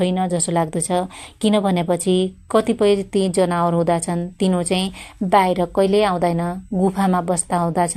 छैन जसो लाग्दो छ, किन भन्यापछि कतीपय ती जनावर हुदा छन् तीनु चाही बाहिर कहिले आउदाईन, गुफामा बस्ता हुदाछन्